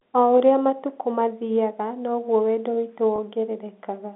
O ũrĩa matukũ maathiaga, noguo wendo witũ wongererekaga.